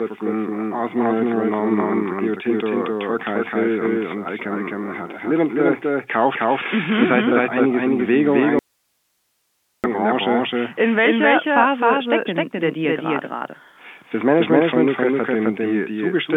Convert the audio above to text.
vor kurzem Oz Minerals übernommen und Rio Tinto, Turquoise Hill und Alchem hat Livent gekauft. Mhm. Das heißt, da ist einiges in Bewegung, einige, der Branche. In welcher Phase steckt denn der Deal gerade? Das Management von Newcrest hat dem Deal zugestimmt.